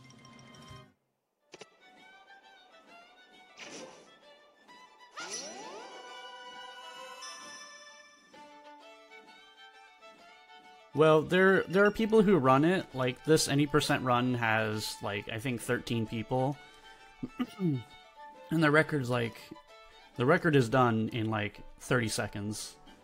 Well, there there are people who run it. Like this any percent run has like I think 13 people. and the record's like the record is done in like 30 seconds.